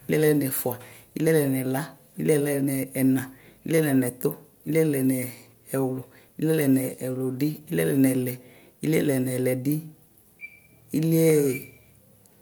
iliɛlɛ nɛfʋa, iliɛlɛ nɛla, iliɛlɛ nɛna, iliɛlɛ nɛtʋ, iliɛlɛ nɛwlu, iliɛlɛ nɛwlʋdi, iliɛlɛ nɛlɛ, iliɛlɛ nɛlɛdi,